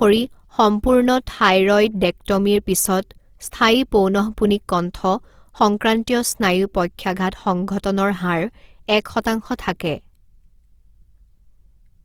সম্পূৰ্ণ থাইৰয়ডেক্টমীৰ পিছত স্থায়ী পৌনঃপুনিক কণ্ঠ সংক্ৰান্তীয় স্নায়ু পক্ষাঘাত সংঘটনৰ হাৰ এক শতাংশ থাকে।